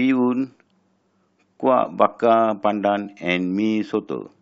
bee hoon Kuih Bakar Pandan and Mee Soto